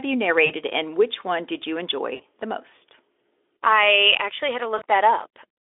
you narrated, and which one did you enjoy the most? I actually had to look that up.